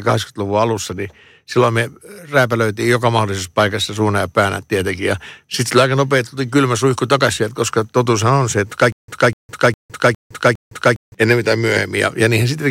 80-luvun alussa, niin silloin me rääpälöitiin joka mahdollisessa paikassa suuna ja päänä tietenkin. Ja sitten aika nopeasti tuli kylmä suihku takaisin, koska totuushan on se, että kaikki ennen mitä myöhemmin. Ja, ja niihin sittenkin